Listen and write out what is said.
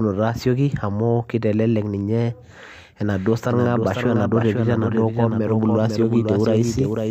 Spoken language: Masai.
asieki amu kitelelek ninye enaduo sarngab ashu enaduo terit enaduo kop ometubu asieki kwa urahisi,